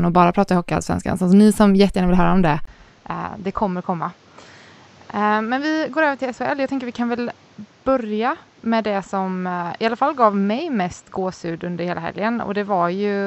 och bara prata Hockeyallsvenskan. Så alltså, ni som jättegärna vill höra om det, eh, det kommer komma. Eh, men vi går över till SHL. Jag tänker vi kan väl börja med det som eh, i alla fall gav mig mest gåshud under hela helgen och det var ju